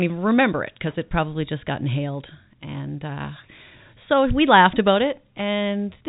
even remember it because it probably just got inhaled. And uh, so we laughed about it. And